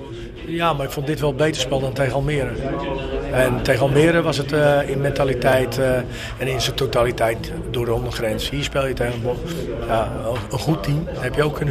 Ja, maar ik vond dit wel beter spel dan tegen Almere. En tegen Almere was het eh, in mentaliteit eh, en in zijn totaliteit door de ondergrens. Hier speel je tegen ja, een goed team, dat heb je ook kunnen